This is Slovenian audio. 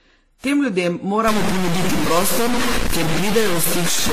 Tem ljudem moramo ponuditi prostor, kjer pridejo v stik s